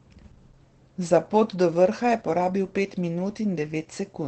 Za pot do vrha je porabil pet minut in devet